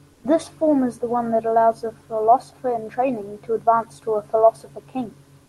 This form is the one that allows a philosopher-in-training to advance to a philosopher-king.